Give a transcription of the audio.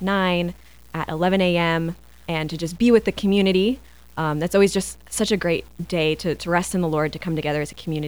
9, at 11 a.m and to just be with the community. Um, that's always just such a great day to, to rest in the Lord, to come together as a community.